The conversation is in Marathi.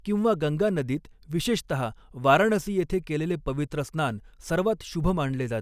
किंवा गंगा नदीत, विशेषतहा वाराणसी येथे केलेले पवित्र स्नान सर्वात शुभ माणले